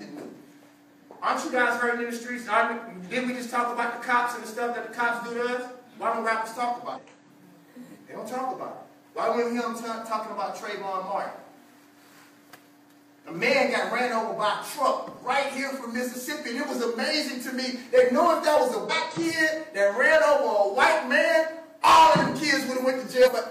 new. Aren't you guys hurting in the streets? didn't we just talk about the cops and the stuff that the cops do to us? Why don't rappers talk about They don't talk about it. Why don't we hear them talking about Trayvon Martin? A man got ran over by a truck right here from Mississippi, and it was amazing to me that knowing if that was a black kid that ran over a white man, went to jail